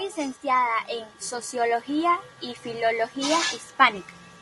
licenciada en Sociología y en Filología Hispánica.